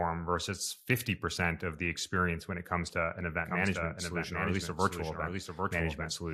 versus 50% of the experience when it comes to an event management solution or at least a virtual event management